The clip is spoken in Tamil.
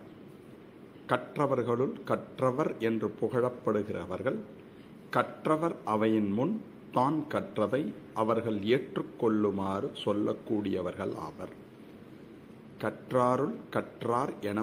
கற்றவர்களுள் கற்றவர் என்று புகழப்படுகிறவர்கள் கற்றவர் அவையின் முன் தான் கற்றதை அவர்கள் ஏற்றுக்கொள்ளுமாறு சொல்லக்கூடியவர்கள் ஆவர் கற்றாருள் கற்றார்